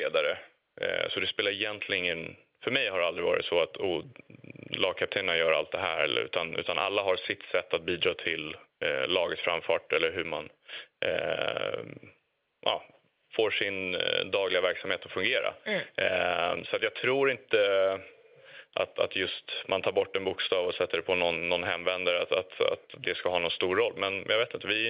ledare så det spelar egentligen ingen för mig har det aldrig varit så att oh, lagkaptenerna gör allt det här. utan, utan alla har sitt sätt att bidra till eh, lagets framfart eller hur man eh, ja, får sin eh, dagliga verksamhet att fungera. Mm. Eh, så att jag tror inte att, att just man tar bort en bokstav och sätter det på någon, någon hemvändare, att, att, att det ska ha någon stor roll. Men jag vet inte, vi är ju